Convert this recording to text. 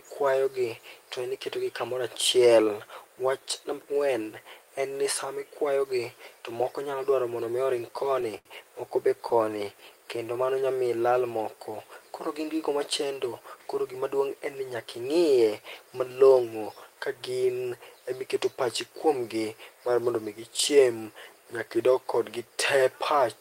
kikwayogi to iketogi kamoro achiel. Wach namba ang'wen, en ni sama kikwayogo to moko nyalo dwaro mondo mi oring koni moko be koni kendo mano nyalo miyo ilal moko. Koro gin gigo machendo koro gima duong' en ni nyaka ing'iye malong'o ka gin ema iketo pachi kuomgi mar mondo mi gichieng' nyaka idog kodgi te pacho